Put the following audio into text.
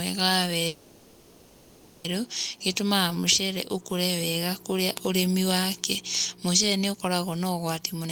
mwega wa werũ, gĩtũmaga mũcere ũkũre wega kũrĩa ũrĩmi wake. Mũcere nĩ ũkoragwo na ũgwati